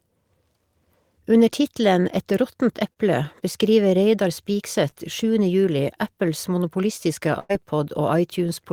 Under tittelen "Et råttent eple" beskriver Reidar Spigseth 7. juli Apples monopolistiske iPod- og